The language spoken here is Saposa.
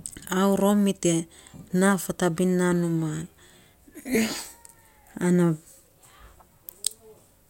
aurom, mi te naa fatabin na numaa